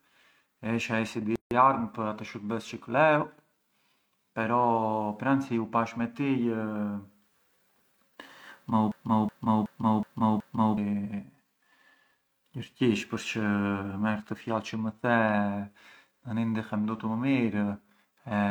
e isha i sidiarm për atë shurbes çë kleu, però pran si u pash me tij gjërgjish përçë me atë fjalë çë më the nani venë gjërgjish më mirë e